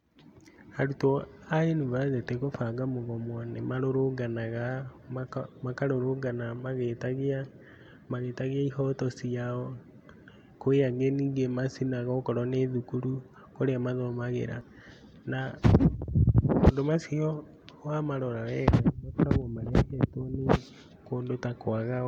arutwo a yunivasĩtĩ kũbanga mũgomo nĩmarũrũnganaga makarũrũngana magĩtagia magĩtagia ihoto ciao. Kwĩangĩ nyingĩ macinaga okorwo nĩthukuru kũrĩa mathomagĩra. Na maũndũ macio wamarora wega makoragwo marehetwo nĩkũndũ takwaga